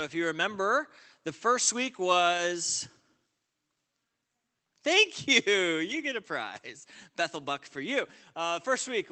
if you remember, the first week was. Thank you. You get a prize. Bethel Buck for you. Uh, first week